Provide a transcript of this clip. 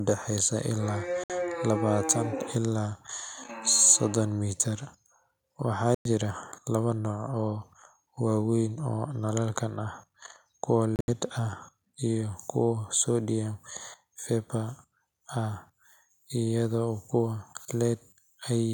dhaxeysa ilaa labaatan ilaa soddon mitir. Waxaa jira laba nooc oo waaweyn oo nalalkan ah: kuwa LED ah iyo kuwa sodium vapor ah, iyadoo kuwa LED ay